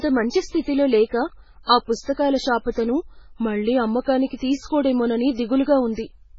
మంచి స్థితిలో లేక ఆ పుస్తకాల షాపతను మళ్ళీ అమ్మకానికి తీసుకోడేమోనని దిగులుగా ఉంది.